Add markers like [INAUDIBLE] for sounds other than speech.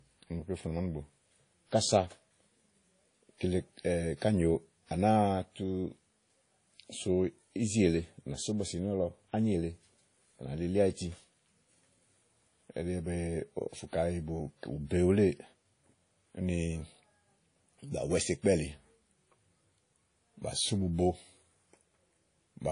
funù amánìbo kása [HESITATION] kile ká nyòo à nàáa tu so ízi èle ànà so bɔ̀sì nɔ̀lɔ ányi èle à nà yili li áyiti elí ówó be kayi ù be wulé úni bà wɛ́so ikpɛ́ lèe bà só bubo bà